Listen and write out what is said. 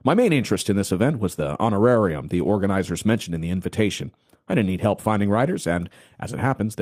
My main interest in this event was the honorarium the organizers mentioned in the invitation. I didn't need help finding writers, and as it happens, there